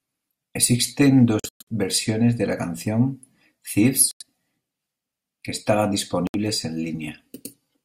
Existen dos versiones de la canción "Thieves" que estaban disponible en línea.